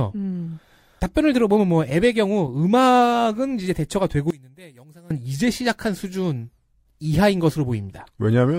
음. 답변을 들어보면 뭐 앱의 경우 음악은 이제 대처가 되고 있는데 영상은 이제 시작한 수준 이하인 것으로 보입니다. 왜냐하면